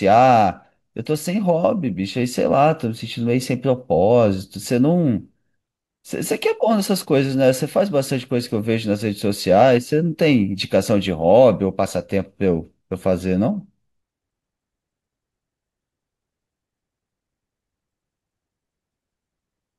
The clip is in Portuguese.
passear. Eu tô sem hobby, bicho. Aí, sei lá, tô me sentindo meio sem propósito. Você não. Você você que é bom nessas coisas, né? Você faz bastante coisa que eu vejo nas redes sociais. Você não tem indicação de hobby ou passatempo pra eu, pra eu fazer, não?